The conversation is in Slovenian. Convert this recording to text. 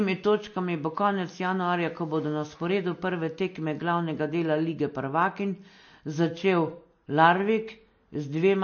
točkami bo konec januarja, ko bodo na sporedu prve tekme glavnega dela lige prvakinj, začel Larvik, z dvema